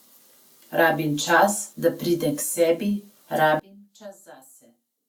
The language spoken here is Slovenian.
Rabim čas, da pridem k sebi, rabim čas zase.